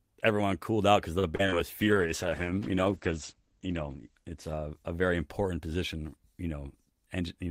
everyone cooled out because the band was furious at him, you know, because, you know, it's a, a very important position, you know, and, you